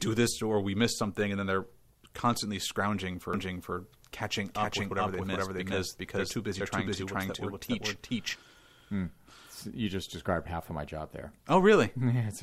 do this or we missed something, and then they're constantly scrounging for catching up with whatever they missed because they're too busy trying to what's that word teach. Hmm. You just described half of my job there. Oh, really? yeah, it's